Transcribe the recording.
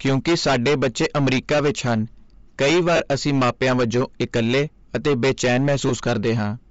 ਕਿਉਂਕਿ ਸਾਡੇ ਬੱਚੇ ਅਮਰੀਕਾ ਵਿੱਚ ਹਨ, ਕਈ ਵਾਰ ਅਸੀਂ ਮਾਪਿਆਂ ਵਜੋਂ ਇਕੱਲੇ ਅਤੇ ਬੇਚੈਨ ਮਹਿਸੂਸ ਕਰਦੇ ਹਾਂ।